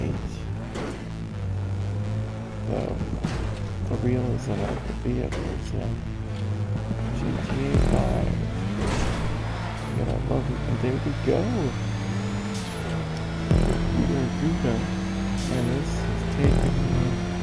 realism of the vehicles in GTA 5. And I love it. And there we go. Peter Guga. And this is taking me